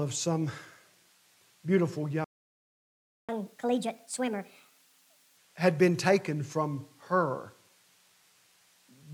of some beautiful young collegiate swimmer had been taken from her